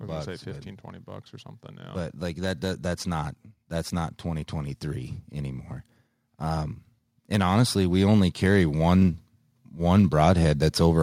bucks. Say 15, but, 20 bucks or something. now But like that, that, that's not, that's not 2023 anymore. Um, and honestly, we only carry one, one broadhead that's over